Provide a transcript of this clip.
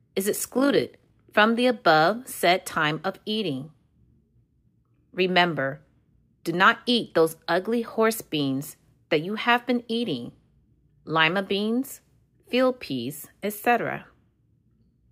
is excluded from the above said time of eating. Remember, do not eat those ugly horse beans that you have been eating, lima beans, field peas, etc.